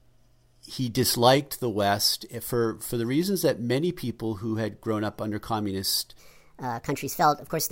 he disliked the West for for the reasons that many people who had grown up under communist uh, countries felt. Of course,